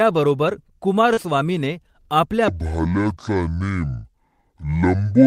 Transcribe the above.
त्या बरोबर कुमारस्वामीने आपल्या भाल्याचा नेम लंबोदराच्या